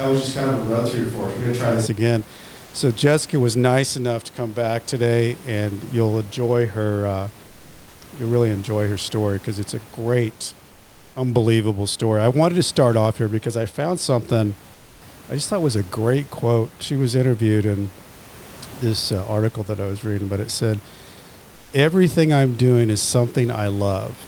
was just kind of a run through for us. We're going to try this again. So Jessica was nice enough to come back today and you'll enjoy her. Uh, you'll really enjoy her story because it's a great, unbelievable story. I wanted to start off here because I found something I just thought was a great quote. She was interviewed and this uh, article that I was reading, but it said, Everything I'm doing is something I love,